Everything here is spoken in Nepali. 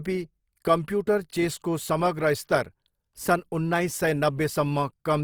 कम्प्युटर चेसको समग्र स्तर सन् उन्नाइस सय नब्बेसम्म कम